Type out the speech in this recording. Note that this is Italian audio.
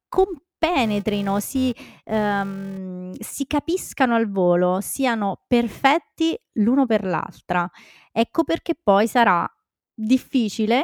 compenetrino, si, ehm, si capiscano al volo, siano perfetti l'uno per l'altra. Ecco perché poi sarà difficile,